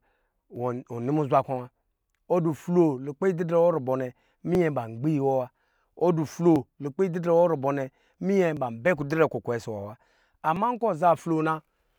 ɔni muzwa kɔ̄ wa ɔdu floo lukpa wɔ rubɔ̄ minyɛ ba gbi wɔ wa, ɔdi floo lukpɛ ididrɛ nə, rubɔ̄ nɛ minyɛ ba bɛ kukwe siwɔ wa, ama kɔ̄ za floo na